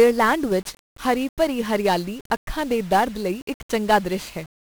Ireland ਵਿੱਚ ਹਰੀ ਭਰੀ ਹਰਿਆਲੀ ਅੱਖਾਂ ਦੇ ਦਰਦ ਲਈ ਇੱਕ ਚੰਗਾ ਦ੍ਰਿਸ਼ ਹੈ